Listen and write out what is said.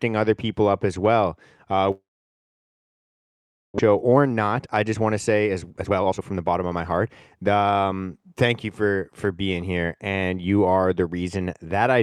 other people up as well. Uh, show or not, I just want to say as, as well, also from the bottom of my heart, the, um, thank you for, for being here. And you are the reason that I